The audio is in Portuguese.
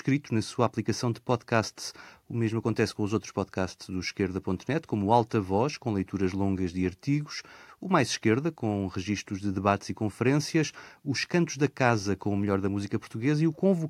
subscrito na sua aplicação de podcasts. O mesmo acontece com os outros podcasts do Esquerda.net, como Alta Voz, com leituras longas de artigos, o Mais Esquerda, com registros de debates e conferências, os Cantos da Casa, com o melhor da música portuguesa, e o Convocar